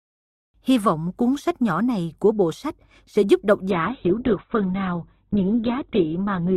Hy vọng cuốn sách nhỏ này của bộ sách sẽ giúp độc giả hiểu được phần nào những giá trị mà người